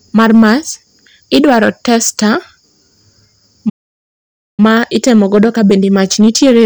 mar mach, idwaro tester ma itemo godo ka bende mach nitiere